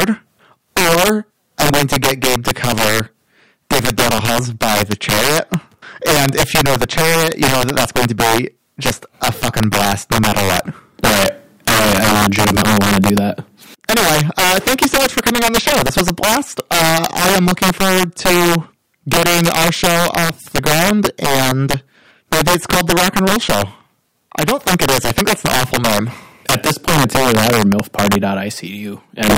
or I'm going to get Gabe to cover David De by The Chariot. And if you know The Chariot, you know that that's going to be just a fucking blast no matter what. Right. I, I legitimately want to do that. Anyway, uh, thank you so much for coming on the show. This was a blast. Uh, I am looking forward to getting our show off the ground and Maybe it's called the Rock and Roll Show. I don't think it is. I think that's an awful name. At this point, it's either that or milfparty.icu, and